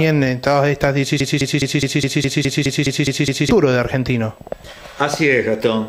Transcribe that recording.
en todas estas decisiones futuro de Argentino. Así es, Gastón,